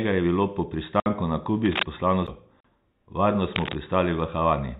je bilo po pristanku na Kubi poslano "Varno smo pristali v Havani.